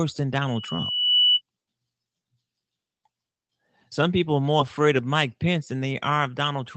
worse than Donald Trump? Some people are more afraid of Mike Pence than they are of Donald